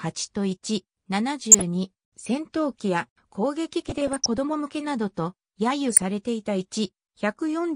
と1、72、戦闘機や攻撃機では子供向けなどと揶揄されていた1、144